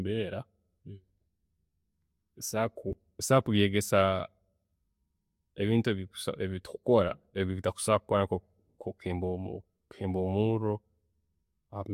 embeera, nsobola kulengesa ebintu ebi tukukora, nebi tutakusobola kukora nkokuhemba omurro,